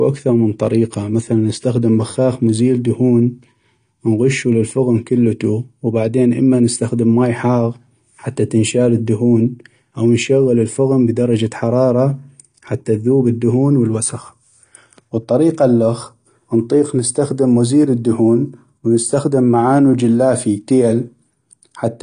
اكثغ من طريقة ، مثلاً نسخدم بخاخ مزيل دهون ، انغشو للفغن كلتو ، وبعدين أما نستخدم ماي حاغ حتى تنشال الدهون أو نشغل الفغن بدرجة حرارة حتى اذوب الدهون والوسخ ، والطريقة اللخ انطيق نستخدم مزيل الدهون ونستخدم معانو جلافي تيل حتى